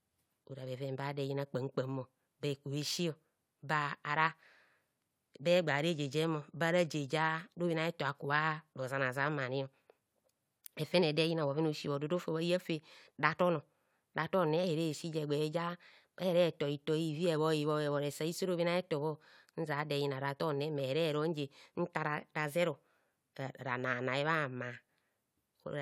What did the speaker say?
ora bhe ven ba do eyina kpam kpam be kuwo esi ba bhara ba egba reje jem bara je ja robhen a'efo aka roza nazan mani efene ede yina bhoven a’ osi bhodudu fa bha ya fe raron ratone ere si je egba ja ere torhitor hivio ebhor hibhob ebhoro esa hiso robhena’ efo nzia do eyina ratonne mmere ron je nta razero rananai bhama. Oro